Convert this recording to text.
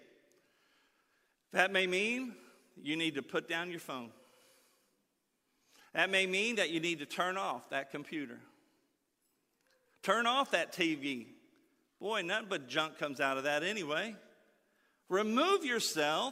That may mean you need to put down your phone. That may mean that you need to turn off that computer, turn off that TV. Boy, nothing but junk comes out of that anyway. Remove yourself